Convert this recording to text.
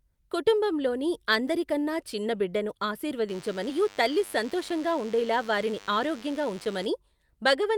కుటుంబంలోని అందరికన్నా చిన్న బిడ్డను ఆశీర్వదించమని మరియు తల్లి సంతోషంగా ఉండేలా వారిని ఆరోగ్యంగా ఉంచమని